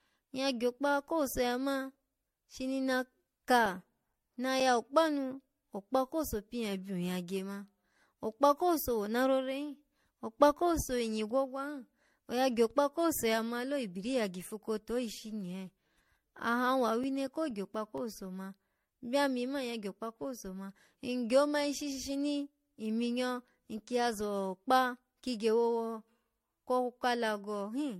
nyya gyokpa ko owuso ya ma shini na ka na yawu kpanu, okpa ko owuso pin ya byun ya gye ma okpa ko owuso wona rore hin, okpa ko owuto winyi gwogwan oya gyokpa ko owuso ya ma lo ibiri ya gifu kotu wo ishi nye ahan wawine ko gyokpa ko owuso ma byami man, nyya gyokpa ko owuso ma ngyoma ishi shishini in minyo, nki ya zokpa kigye wowo ka alago hin